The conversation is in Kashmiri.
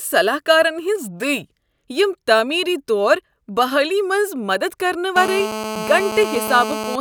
صلاح كارن ہنز دٕے یم تعمیری طوربحٲلی منٛز مدد کرنہٕ ورٲیی گنٛٹہٕ حسابہٕ